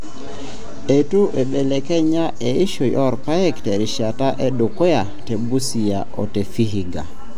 Eitu eibelekenya eishoi oorpaek te rishata edukuya te Busia o te Vihiga.